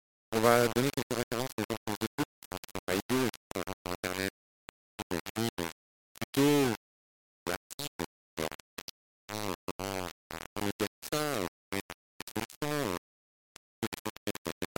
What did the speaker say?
On va donner quelques références aux gens qui nous écoutent, qui ne sont, qui sont pas idiots et qui trouveront sur Internet ou sur YouTube mille euh, tutos ou, articles qui leur expliqueront euh, comment euh, bah, remédier à tout ça, trouver des, des, solutions, expliquer des choses auxquelles ils n'avaient peut-être pas